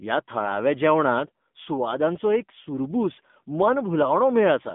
ह्या थळाव्या जेवणांत सुवादांचो एक सुरबूस मनभुलावणो मेळ आसा.